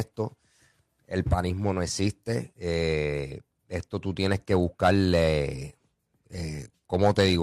esto el panismo no existe. Eh, esto tú tienes que buscarle, como eh, ¿cómo te digo?